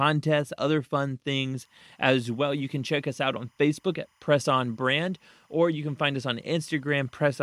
contests, other fun things as well. You can check us out on Facebook at Press On Brand, or you can find us on Instagram, Press